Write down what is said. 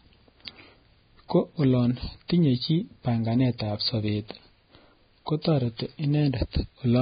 ko olon tinye chi panganetab sobet kotoreti inendet oloon